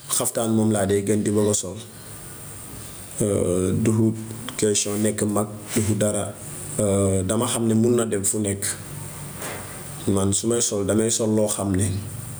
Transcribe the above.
xaftaan moom laa dee gën di bëgg a sol. Duhu question nekk mag, duhu dara. Dama xam ni mun na dem fu nekk. Man su may sol damay sol loo xam ne,